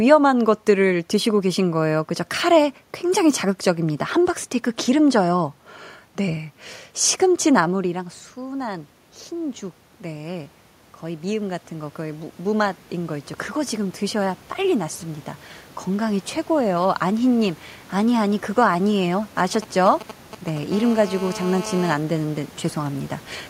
위험한 것들을 드시고 계신 거예요. 그죠? 카레 굉장히 자극적입니다. 함박스테이크 기름져요. 네. 시금치 나물이랑 순한 흰죽. 네. 거의 미음 같은 거, 거의 무, 무맛인 거 있죠. 그거 지금 드셔야 빨리 낫습니다. 건강이 최고예요. 안희님, 아니, 아니, 그거 아니에요. 아셨죠? 네, 이름 가지고 장난치면 안 되는데 죄송합니다.